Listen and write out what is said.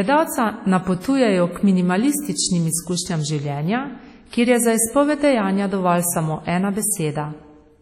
Gledalca napotujejo k minimalističnim izkušnjam življenja, kjer je za izpoved dejanja dovolj samo ena beseda.